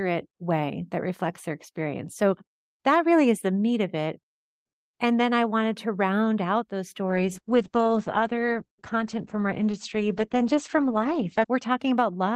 way that reflects their experience. So that really is the meat of it. And then I wanted to round out those stories with both other content from our industry, but then just from life. We're talking about love.